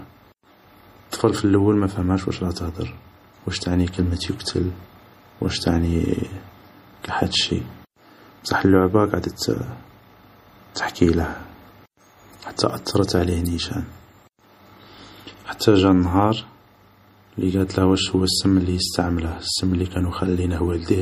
، الطفل في اللول مافهمهاش واش راها تهضر ، واش تعني كلمة يقتل واش تعني قاع هاد الشيء ، بصح اللعبة قعدت تحكيله حتى اترت عليه نيشان ، حتى جا واحد النهار اللي قاتله واش هو السم اللي يستعمله ، السم اللي كانو والديه خالينه